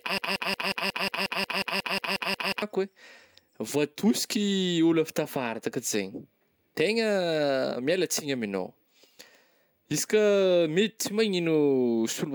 kigniako eh, voatosiky ih ôlo avy tafara takato zegny, tegna ah mialatsigny amignao, izy ka mety tsy magnino oh